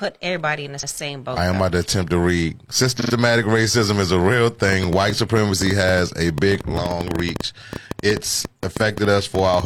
put everybody in the same boat. I am about to attempt to read. Systematic racism is a real thing. White supremacy has a big long reach. It's affected us for our